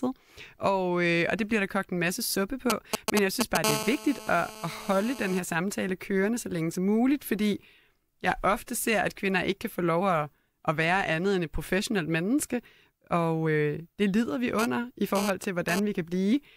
Og, øh, og det bliver der kogt en masse suppe på, men jeg synes bare, det er vigtigt at, at holde den her samtale kørende så længe som muligt, fordi jeg ofte ser, at kvinder ikke kan få lov at at være andet end et professionelt menneske, og øh, det lider vi under i forhold til, hvordan vi kan blive,